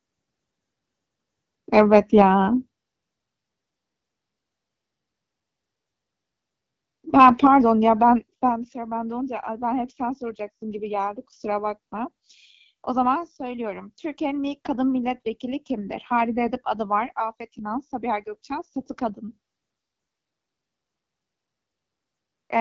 Evet ya. Ben pardon ya ben ben sıra bende olunca ay, ben hep sen soracaksın gibi geldi. Kusura bakma. O zaman söylüyorum. Türkiye'nin ilk kadın milletvekili kimdir? Halide Edip Adıvar, Afet İnan, Sabiha Gökçen, Satı Kadın.